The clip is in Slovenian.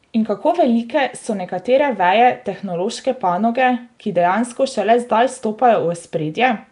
In kako velike so nekatere veje tehnološke panoge, ki dejansko šele zdaj stopajo v ospredje?